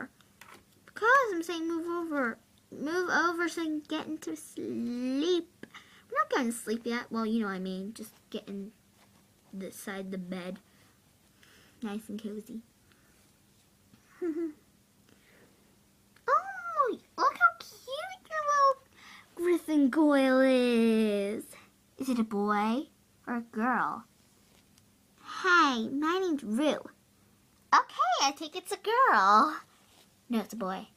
Because I'm saying move over. Move over so I can get into sleep. We're not going to sleep yet. Well, you know what I mean. Just getting the of the bed. Nice and cozy. oh, look how cute your little Griffin Goyle is. Is it a boy or a girl? Hi, my name's Roux. Okay, I think it's a girl. No, it's a boy.